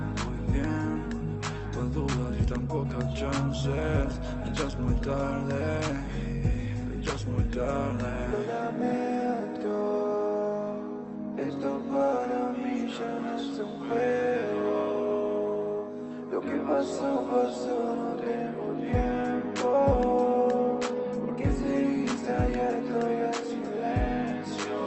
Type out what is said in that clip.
dudas y tan pocas chances Ya es muy tarde, ya es muy tarde Lo lamento, esto para mí ya no es un juego Lo que pasó, pasó, no tengo tiempo Porque si seguiste ayer estoy en silencio